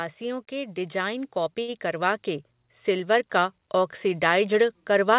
के design copy करवा के, सिल्वर का ऑक्सीडाईज्ड़ करवा कर